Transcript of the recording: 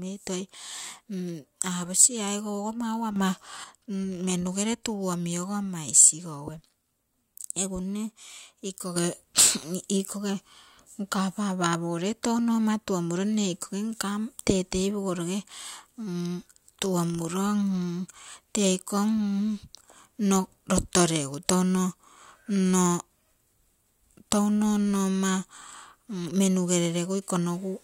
toi aposi ee aigou mau ama menugere tuu omi ogo ama isigouge. egu mne ikoge nka papa pogoroge touno ama tuomuro mne ikoge nka tetei pogoroge tuomuro reiko nno loto regu touno nno, ama menugere regu iko nogu